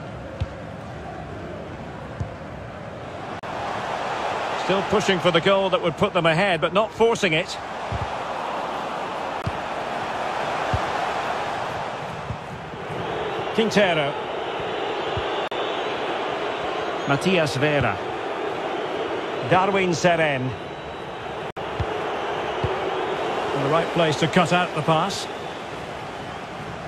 Still pushing for the goal that would put them ahead, but not forcing it. Quintero. Matias Vera. Darwin Cerén. In the right place to cut out the pass.